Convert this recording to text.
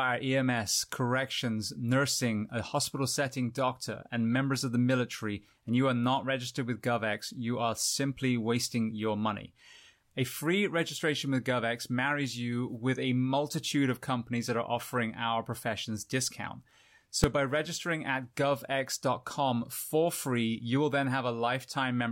fire, EMS, corrections, nursing, a hospital setting doctor, and members of the military, and you are not registered with GovX, you are simply wasting your money. A free registration with GovX marries you with a multitude of companies that are offering our professions discount. So by registering at govx.com for free, you will then have a lifetime